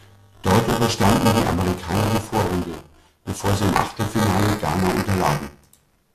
Dort überstanden die Amerikaner die Vorrunde, bevor sie im Achtelfinale Ghana unterlagen.